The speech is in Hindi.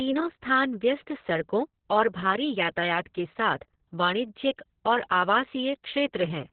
तीनों स्थान व्यस्त सड़कों और भारी यातायात के साथ वाणिज्यिक और आवासीय क्षेत्र हैं।